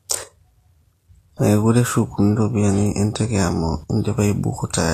mekure eshukuni ropiyani enteke amu idipa aibuuko tayari